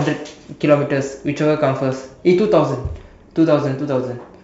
hundred kilometers whichever come first eh two thousand two thousand two thousand